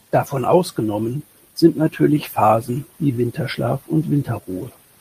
Davon ausgenommen sind natürlich Phasen wie Winterschlaf und Winterruhe.